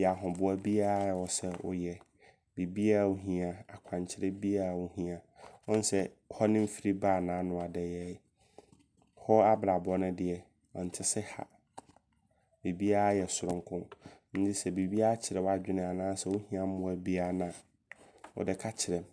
yɛ ahoboa biaa ɛwɔ sɛ woyɛ. Bibiaa wohia, akwankyerɛ biaa wo hia. Wahu sɛ hɔ ne mfiri baa naano ada yiaa. Hɔ abrabɔ no deɛ ɔnte sɛ ha. Bibiaa yɛ sononko. Nti sɛ bibiaa kyere w'adwene anaa sɛ wo hia mmoa biaa na wodeɛ ka kyerem.